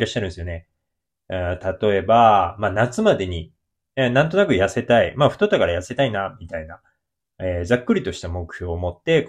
らっしゃるんですよね。えー、例えば、まあ、夏までに、えー、なんとなく痩せたい。まあ、太ったから痩せたいな、みたいな、えー、ざっくりとした目標を持って